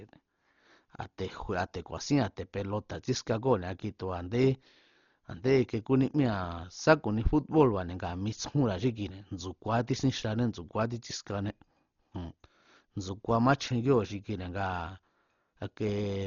a̱ te̱ jo a̱te̱ ku̱a̱sín a̱ te̱ pelote̱ tsíska kóo̱ ni̱a̱ kine̱ tu̱a a̱ndé a̱nde ike kúnímíra̱ sá ku̱ni fút bóo̱lba̱ne̱ nga mitsjúnra̱a xí kuine̱ ndsu̱kuaá tísín xane ndsu̱kuaá títsískané joo̱n ntsúkua machjen kíóo̱ xi kuine̱ ngaa̱ a̱kee